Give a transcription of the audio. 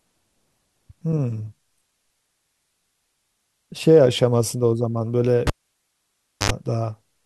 Hmm. Şey aşamasında o zaman böyle daha.